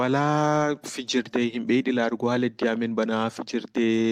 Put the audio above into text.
Wala fijirde himɓe yidi larugo ha leddi amin